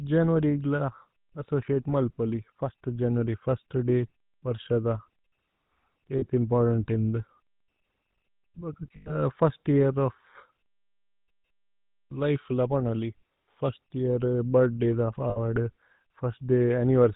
January ഇഗ്ല associate. മല്പലി first January first day വര്ശ ധ ഏതി। ഇമ്പോര്തന്ത് ഇന്ദു ഫിര്സ്ത് യേഅര് ഓഫ് ലിഫേ ല പനലി। ഫിര്സ്ത് യേഅര് ബിര്ഥ്ദയ് ധ അവദു ഫിര്സ്ത് ദയ്। അന്നിവേര്സര്യ്